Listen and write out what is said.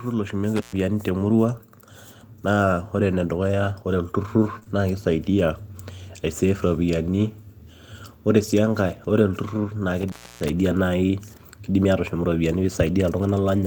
oshumieki iropiyiani temurua naa ore enedukuya ore olturur naakeisaidia aisafe iropiyiani ore sii enkae ore olturur naakeidim aisaidia keidimi aisidia iltung'anak